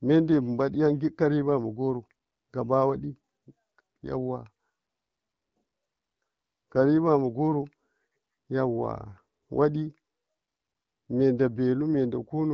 mide umbaleye den karibama goro gabawadi yawa karibama goro yawa mendo-wadi mide-balu mide kunu